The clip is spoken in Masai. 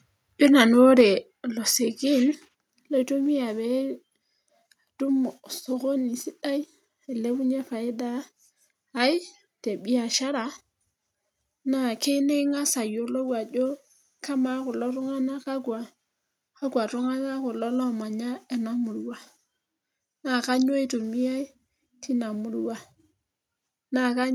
Kajo nanu ore losekin laitumia pee atum osokoni sidai olilepunye faida aib te biashara naa kei ningas aayiolou ajo kamaa kulo tunganak kakua tunganak kulo loomanya ena murua. naa kainyioo itumiae tina murua. naa